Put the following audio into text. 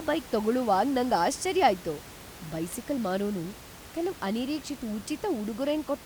Bike ತಗೊಳುವಾಗ್ ನಂಗ್ ಆಶ್ಚರ್ಯ ಆಯ್ತು. ಬೈಸಿಕಲ್ ಮಾರೋನು ಕೆಲವ್ ಅನಿರೀಕ್ಷಿತ್ ಉಚಿತ ಉಡುಗೊರೆನ್ ಕೊಟ್ಟ,